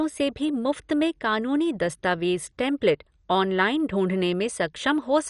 से भी मुफ़्त में कानूनी दस्तावेज़ टेम्पलेट ऑनलाइन ढूंढ़ने में सक्षम हो